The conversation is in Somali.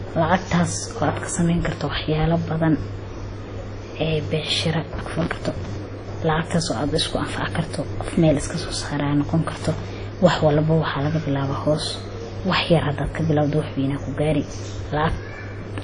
Lacagtaas oo aad ka sameyn karto waxyaalo badan ee beecshirada ku furan karto. Lacagtaas oo aad isku anfaa karto qof meel iska soo saaraa noqon karto. Wax walbo waxaa laga bilaabo hoos wax yaraadaad ka bilowdo wixii ay ku gaari. Lacag.